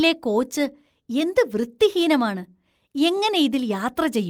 Coach എന്ത് വൃത്തിഹീനമാണ്, എങ്ങനെ ഇതില്‍ യാത്ര ചെയ്യും.